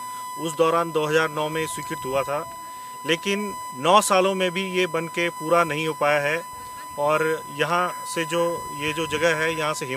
उस दौरान 2009 में स्वीकृत हुआ था लेकिन 9 सालों में भी ये बन के पूरा नहीं हो पाया है और यहाँ से जो ये जो जगह है यहाँ से